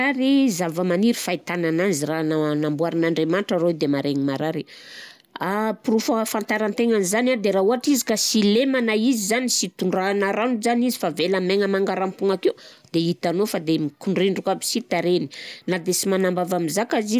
marary zava-maniry fahitana ananzy raha namboarin'Andriamanitra rô de maharegny marary, porofo ahafantarantegna an'izany a de raha ohatra izy sy lemana izy, sy tondrahanao rano zany izy fa avela maigny mangarampogna akeo de hitanao fa de mikondrendroko aby sy tarehiny na de sy manam-bava mizaka aby zany